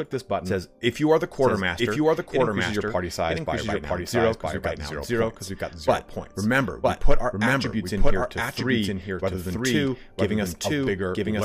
this button, says if you are the quartermaster, it increases your party size by right now zero because we've got zero points. But remember, we put our attributes in here to three rather than two, giving us